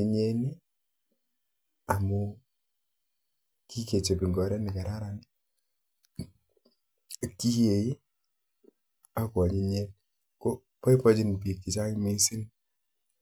amun kikechop Eng oret negararan poipachin piik chechang